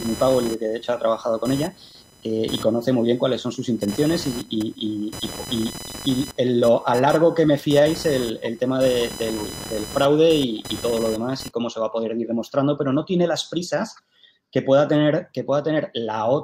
Sidney Powell y que de hecho ha trabajado con ella, eh, y conoce muy bien cuáles son sus intenciones y, y, lo, a largo que me fiáis el, el tema del, fraude y, todo lo demás y cómo se va a poder ir demostrando, pero no tiene las prisas que pueda tener, que pueda tener la otra